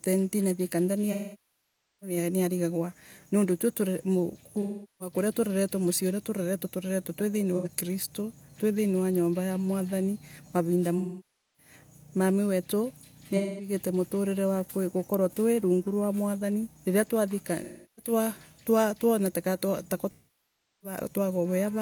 ndinathie kanitha Nondu tue kuria tureretue mucii uria tureretwe tureretwe twi thiini kristu twi thiini wa mwathani, mavinda Mami wetu niatuigite twi rungu rwa mwathani. Riria twathie ka twa twana takwa twavovea